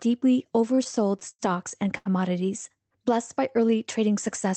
deeply oversold stocks and commodities. Blessed by early trading successes,